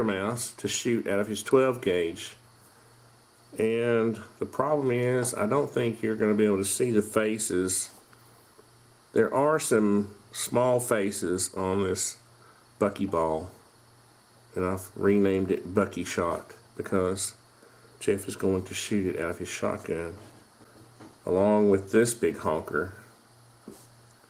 taofledermaus to shoot out of his 12 gauge. And the problem is I don't think you're going to be able to see the faces. There are some small faces on this Bucky ball, And I've renamed it Bucky Shot because Jeff is going to shoot it out of his shotgun along with this big honker.